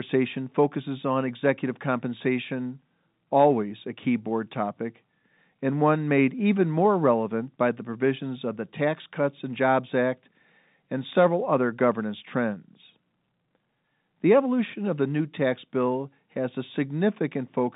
conversation focuses on executive compensation, always a key board topic, and one made even more relevant by the provisions of the Tax Cuts and Jobs Act and several other governance trends. The evolution of the new tax bill has a significant focus